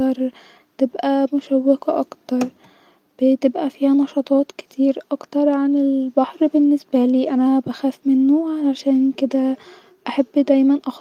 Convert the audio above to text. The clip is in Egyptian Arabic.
السقعه عن الصيف- فا-بحب شهر